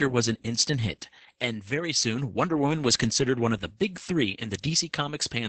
was an instant hit, and very soon Wonder Woman was considered one of the big three in the DC Comics